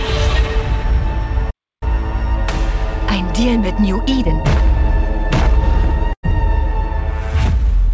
Ein Deal mit New Eden.